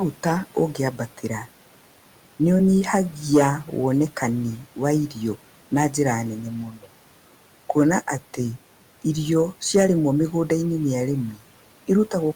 maguta ũngĩambatĩra, nĩ ũnyihagia wonekani wa irio na njĩra nene mũno. Kuona atĩ, irio ciarĩmwo mũgũnda-inĩ nĩ arĩmi, irutagwo